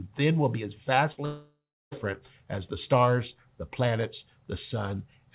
Then we'll be as vastly different as the stars, the planets, the sun,